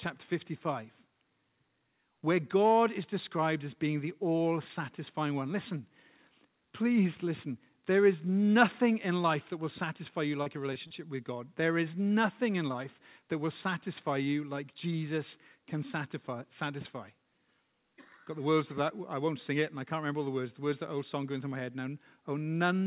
chapter 55, where God is described as being the all satisfying one. Listen, please listen. There is nothing in life that will satisfy you like a relationship with God. There is nothing in life that will satisfy you like Jesus can satisfy. satisfy got the words of that. I won't sing it, and I can't remember all the words. The words of that old song go into my head now. Oh, none